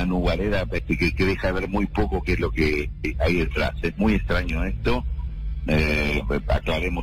nubareda este, que, deja ver muy poco qué es lo que hay detrás. Es muy extraño esto. Eh, aclaremos